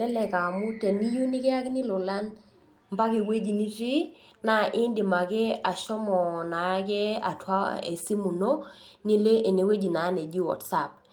eteleleka amu teniyieu nikaikini lolan ambaka ewoi nitii naa indim ake ashomo atua esimu ino nilo enewueji naji